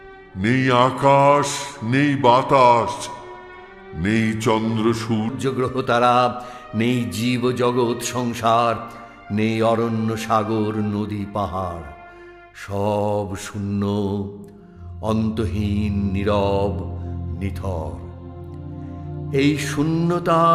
নেই আকাশ নেই বাতাস নেই চন্দ্র সূর্য গ্রহ তারা নেই জীব জগৎ সংসার নেই অরণ্য সাগর নদী পাহাড় সব শূন্য অন্তহীন নীরব নিথর এই শূন্যতার